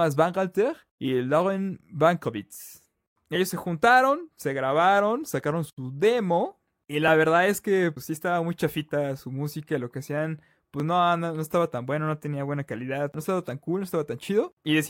Bangalter y Lauren Bankovitz. Ellos se juntaron, se grabaron, sacaron su demo. Y la verdad es que pues sí estaba muy chafita su música, lo que hacían pues no, no, no, estaba tan bueno, no tenía buena calidad, no estaba tan cool, no estaba tan chido. Y